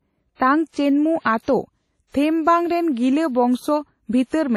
ᱛᱟᱝᱪᱮᱱᱢᱩ ᱟᱛᱳ ᱛᱷᱮᱢᱵᱟᱝ ᱨᱮᱱ ᱜᱤᱞᱟ ᱵᱚᱝᱥᱚ ᱵᱷᱤᱛᱟᱹᱨ